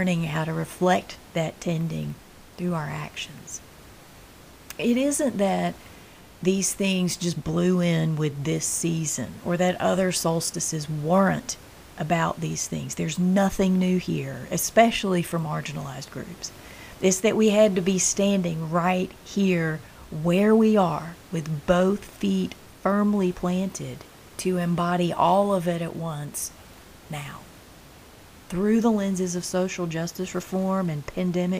learning how to reflect that tending through our actions. It isn't that these things just blew in with this season, or that other solstices weren't about these things. There's nothing new here, especially for marginalized groups. It's that we had to be standing right here where we are with both feet firmly planted to embody all of it at once now through the lenses of social justice reform and pandemic